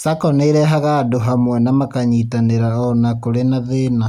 SACCO nĩirehaga andũ hamwe na makanyitanĩra o na kũri na thĩna